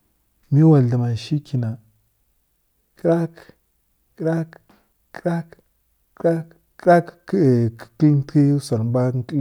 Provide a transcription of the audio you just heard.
mə wa dlema shi ki na krak krak krak krak krak kə kəlbi wsa rə mdw mkəl